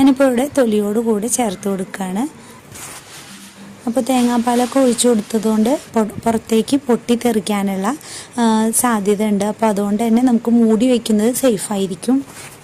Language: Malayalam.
ഞാനിപ്പോൾ ഇവിടെ തൊലിയോട് കൂടി ചേർത്ത് കൊടുക്കുകയാണ് അപ്പോൾ തേങ്ങാപ്പാലൊക്കെ ഒഴിച്ചു കൊടുത്തതുകൊണ്ട് പുറത്തേക്ക് പൊട്ടി തെറിക്കാനുള്ള ഉണ്ട് അപ്പോൾ അതുകൊണ്ട് തന്നെ നമുക്ക് മൂടി വയ്ക്കുന്നത് സേഫായിരിക്കും